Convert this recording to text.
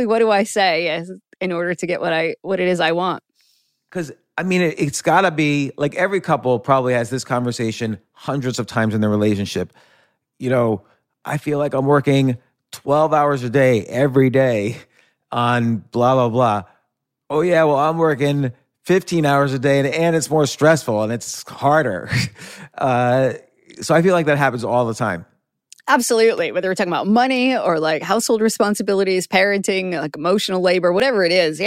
what do I say in order to get what I what it is I want. Cuz I mean it, it's got to be like every couple probably has this conversation hundreds of times in their relationship. You know, I feel like I'm working 12 hours a day every day on blah blah blah. Oh yeah, well I'm working 15 hours a day and, and it's more stressful and it's harder. uh, so I feel like that happens all the time. Absolutely. Whether we're talking about money or like household responsibilities, parenting, like emotional labor, whatever it is,